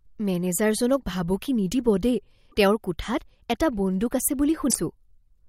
মেনেজাৰজনক ভাবুকি নিদিব দেই। তেওঁৰ কোঠাত এটা বন্দুক আছে বুলি শুনিছোঁ।